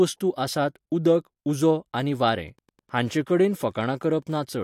वस्तू आसात उदक, उजो आनी वारें. हांचे कडेन फकाणां करप ना चड.